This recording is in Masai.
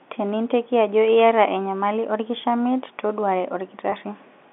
Teninteki ajo iyata enyamali olkishamiet, toduare olkitarri.